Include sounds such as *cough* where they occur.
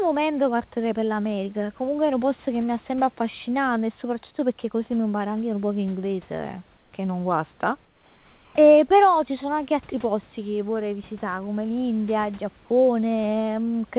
mument partirei p' l'America, comunque è nu post che mi ha semp affascinat e soprattutt m' impar anche io nu poc 'e inglese che non guasta e però ci sono anche altri posti che vorrei visità, come l'India, il Giappone, *hesitation* che